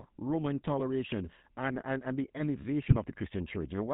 Roman toleration and, and, and the elevation of the Christian church. And what